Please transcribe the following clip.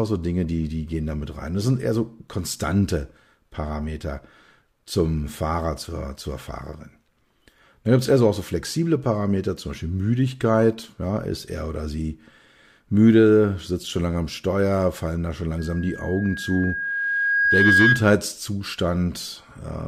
so Dinge, die, die gehen damit rein. Das sind eher so konstante Parameter zum Fahrer, zur, zur Fahrerin. Dann gibt es eher so auch so flexible Parameter, zum Beispiel Müdigkeit. Ja, ist er oder sie müde, sitzt schon lange am Steuer, fallen da schon langsam die Augen zu der Gesundheitszustand,